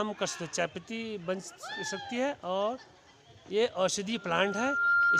कर सकते चाय पत्ती बन सकती है और ये औषधि प्लांट है